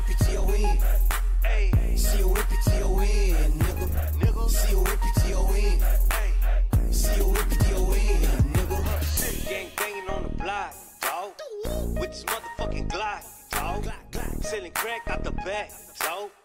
P T O N. C O M P T O N, nigga. C O M P T O N. C O M P T O N, nigga. Gang on the block, dog. With this motherfucking Glock dog. Selling crack out the back, dog.